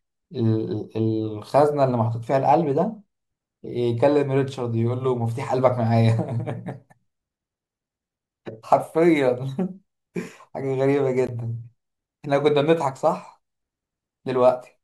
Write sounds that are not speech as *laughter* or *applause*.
ال- ال- الخزنه اللي محطوط فيها القلب ده يكلم ريتشارد يقول له مفتاح قلبك معايا *laughs* حرفيا حاجة غريبة جدا احنا كنا بنضحك صح دلوقتي